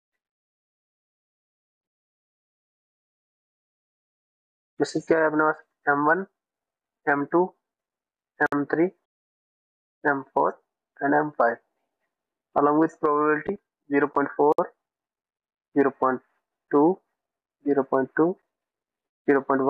जैसे क्या है अपने पास M one M two M three M four and M five along with probability zero point four zero point two zero point two zero point